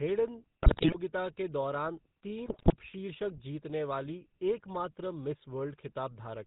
Hayden प्रतियोगिता के दौरान तीन उपशीर्षक जीतने वाली एकमात्र मिस वर्ल्ड खिताब धारक